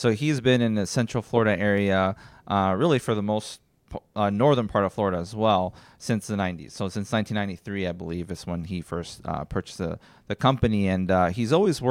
So he's been in the Central Florida area, uh, really for the most uh, northern part of Florida as well since the 90s. So since 1993, I believe, is when he first uh, purchased the, the company. And uh, he's always